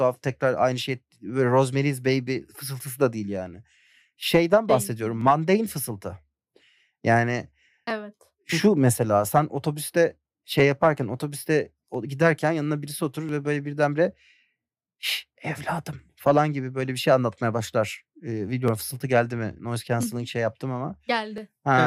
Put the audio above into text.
tuhaf tekrar aynı şey böyle Rosemary's Baby fısıltısı da değil yani. Şeyden bahsediyorum. Değil. Mundane fısıltı. Yani Evet. Şu mesela sen otobüste şey yaparken otobüste giderken yanına birisi oturur ve böyle birdenbire evladım falan gibi böyle bir şey anlatmaya başlar. Ee, bilmiyorum fısıltı geldi mi? Noise cancelling şey yaptım ama. Geldi. Ha,